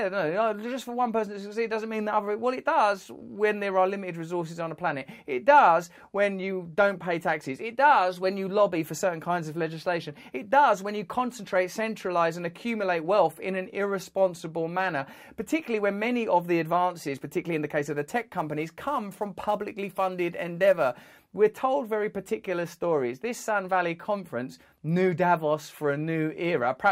that no, oh, just for one person to succeed doesn't mean that other well it does when there are limited resources on a planet it does when you don't pay taxes it does when you lobby for certain kinds of legislation it does when you concentrate centralize and accumulate wealth in an irresponsible manner particularly when many of the advances particularly in the case of the tech companies come from publicly funded endeavor we're told very particular stories. This Sun Valley conference new Davos for a new era, perhaps